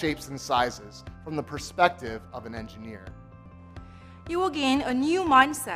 shapes and sizes from the perspective of an engineer. You will gain a new mindset